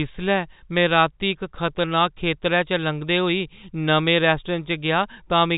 जिसलै में राती इक खतरनाक खेतरै चा लंघदे होई नमें रैस्टोरैंट च गेआ तां